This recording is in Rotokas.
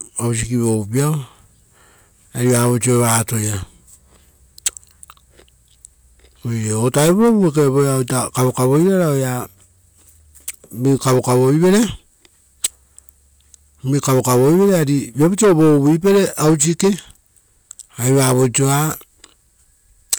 oisio ruvaruavaiei, uvare vavoisio va vao upia atoia oire ovutarovu voeao kavokavo-irara oea vi kavokavo ivere, ari viapau oisio vo uvuipere ruvarupakepa, ari vavoisioa